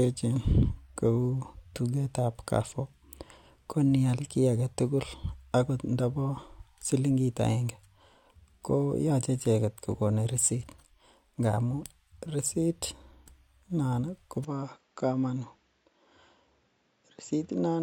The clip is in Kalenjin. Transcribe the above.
cheechen kouu tugetab kaafo ko inial ki aget6agot ingo bo silingit aenge koyache icheket kokoni receipt ngamun receipt ih non koba kamanut. Risit inon